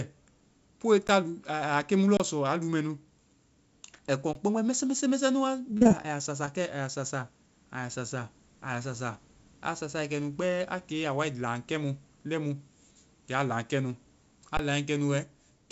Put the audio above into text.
poe ta, aiya keŋ mu lɔɔ sɔ a luu mɛ nu. Ai kɔŋkpɛŋgbɛ mɛsɛmɛsɛ nu wa bia. A ya sa sa kɛ, aya sa sa, aya sa sa, aya sa sa. A sa sae kɛnu kpɛɛ, a woa ai laŋ kɛ mu-lɛi mu, kɛ aa laŋ kɛnu. Aa laŋ kɛnu wɛ, kɛ